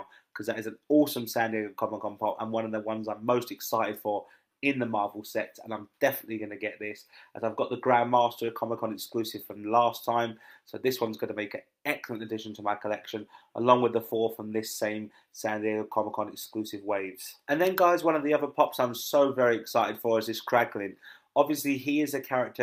because that is an awesome San Diego Comic Con pop and one of the ones I'm most excited for in the Marvel set. And I'm definitely going to get this as I've got the Grandmaster Comic Con exclusive from last time. So this one's going to make an excellent addition to my collection along with the Thor from this same San Diego Comic Con exclusive waves. And then guys, one of the other pops I'm so very excited for is this Kraglin Obviously, he is a character